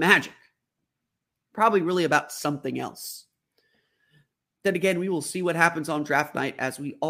magic. Probably really about something else. Then again, we will see what happens on draft night as we